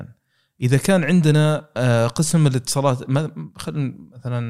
اذا كان عندنا آه، قسم الاتصالات خلينا مثلا